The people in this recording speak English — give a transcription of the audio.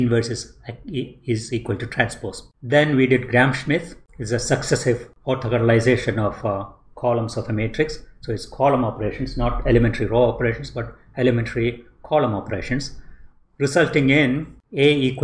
inverse uh, is, is equal to transpose. Then we did Gram-Schmidt is a successive orthogonalization of uh, columns of a matrix. So it's column operations, not elementary row operations, but elementary column operations, resulting in A equal